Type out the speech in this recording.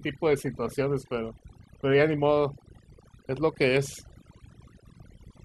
tipo de situaciones, pero, pero ya ni modo, es lo que es.